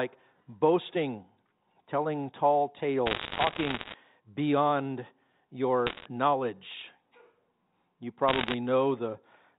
boasting, telling tall tales, talking beyond your knowledge. You probably know the